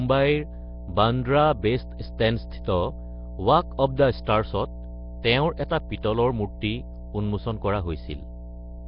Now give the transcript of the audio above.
মুম্বাইৰ বান্দ্ৰা বেণ্ডষ্টেণ্ডস্থিত walk of the ষ্টাৰ্ছত তেওঁৰ এটা পিতলৰ মূৰ্তি উন্মোচন কৰা হৈছিল।